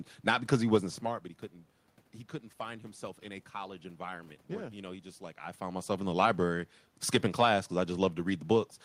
not because he wasn't smart, but he couldn't he couldn't find himself in a college environment where yeah. you know he just like I found myself in the library skipping class because I just love to read the books.